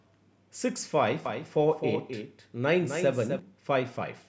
six five four eight nine seven five five